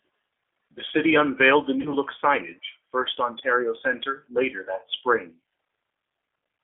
The city unveiled the new look signage, FirstOntario Centre, later that spring.